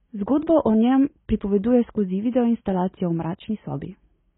Zgodbo o njem pripoveduje skozi videoinstalacijo v mračni sobi.